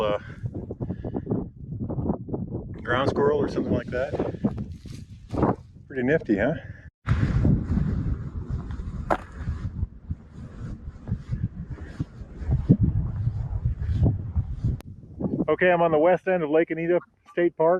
uh, ground squirrel or something like that. Pretty nifty, huh? Okay, I'm on the west end of Lake Anita State Park.